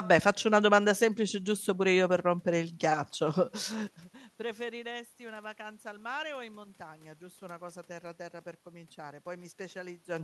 Vabbè, faccio una domanda semplice, giusto pure io per rompere il ghiaccio. Preferiresti una vacanza al mare o in montagna? Giusto una cosa terra terra per cominciare, poi mi specializzo